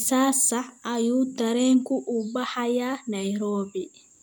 saac ayuu tareenku u baxayaa Nairobi?